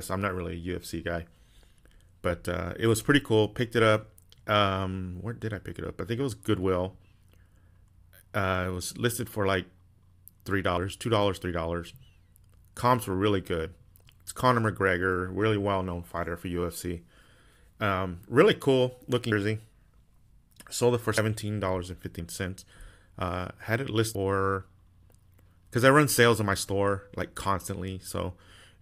I'm not really a UFC guy, but uh, it was pretty cool. Picked it up. Um, where did I pick it up? I think it was Goodwill. Uh, it was listed for like three dollars, two dollars, three dollars. Comps were really good. It's Conor McGregor, really well-known fighter for UFC. Um, really cool looking jersey. Sold it for seventeen dollars and fifty-nine cents. Uh, had it listed for because I run sales in my store like constantly. So